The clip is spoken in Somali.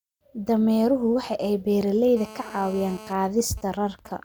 Dameeruhu waxa ay beeralayda ka caawiyaan qaadista rarka